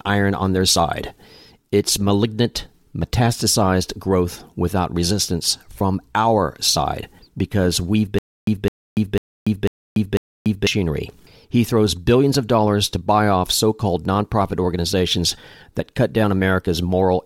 iron on their side. It's malignant, metastasized growth without resistance from our side because we've been machinery. He throws billions of dollars to buy off so called nonprofit organizations that cut down America's moral